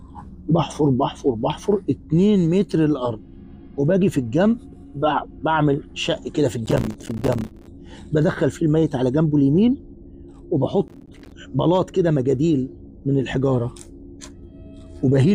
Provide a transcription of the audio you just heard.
بحفر بحفر بحفر 2 متر الارض وباجي في الجنب بعمل شق كده في الجنب في الجنب بدخل فيه الميت على جنبه اليمين وبحط بلاط كده مجاديل من الحجاره وبهيل